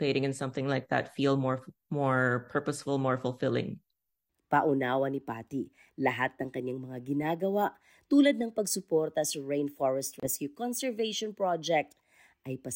in something like that feel more more purposeful more fulfilling Paunawa ni Patty, lahat ng kanyang mga ginagawa tulad ng pagsuporta sa Rainforest Rescue Conservation Project ay